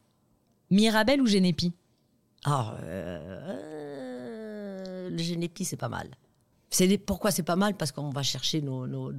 Mirabelle ou Génépi alors, ah, euh, le génépi, c'est pas mal. C'est pourquoi c'est pas mal Parce qu'on va chercher nos,